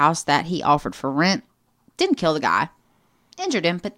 house that he offered for rent. Didn't kill the guy, injured him, but